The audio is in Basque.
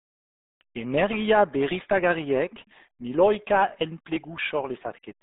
Energia berriztagarriek milioika enplegu sor lezakete.